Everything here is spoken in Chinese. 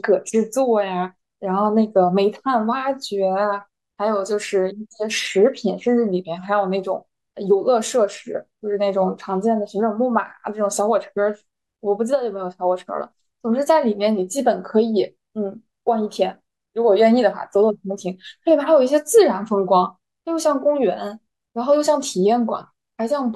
革制作呀，然后那个煤炭挖掘啊，还有就是一些食品，甚至里面还有那种呃游乐设施，就是那种常见的旋转木马啊这种小火车儿我不记得有没有小火车了。总之在里面你基本可以嗯逛一天，如果愿意的话，走走停停。这里边还有一些自然风光，又像公园，然后又像体验馆，还像